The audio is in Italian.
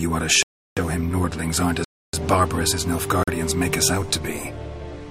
you ought to show him Nordlings aren't as barbarous as Nilfgaardians make us out to be.